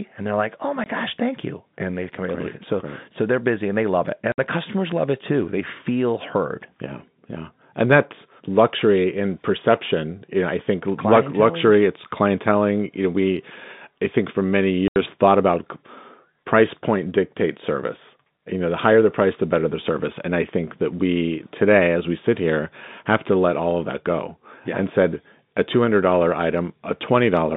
And they're like, oh my gosh, thank you. And they come able to, so, so they're busy and they love it. And the customers love it too. They feel heard. Yeah. Yeah. And that's luxury in perception. You know, I think lu- luxury, it's clienteling. You know, we, I think for many years thought about price point dictate service. You know, the higher the price, the better the service. And I think that we today, as we sit here, have to let all of that go yeah. and said, a $200 item, a $20